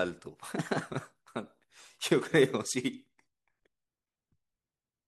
alto. Yo creo, sí.